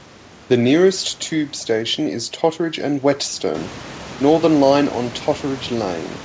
The nearest tube station is Totteridge and Whetstone - Northern line on Totteridge Lane.